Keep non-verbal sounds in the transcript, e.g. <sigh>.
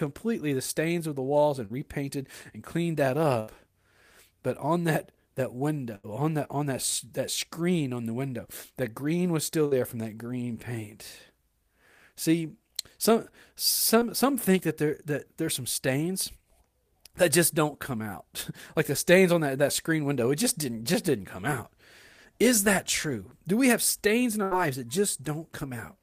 completely the stains of the walls and repainted and cleaned that up, but on that that window, on that on that that screen on the window, that green was still there from that green paint. See, some some some think that there that there's some stains that just don't come out. <laughs> like the stains on that, that screen window, it just didn't just didn't come out. Is that true? Do we have stains in our lives that just don't come out?